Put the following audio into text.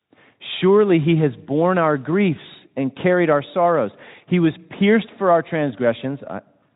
Surely he has borne our griefs and carried our sorrows. He was pierced for our transgressions. Uh,